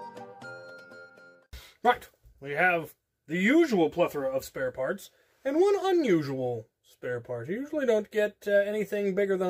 Right, we have the usual plethora of spare parts, and one unusual spare part. You usually don't get uh, anything bigger than